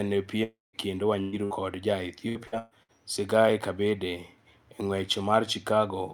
en piem ekind Wanjiru kod jaEthiopia Tsegaye Kabede e ng'wech mar Chicago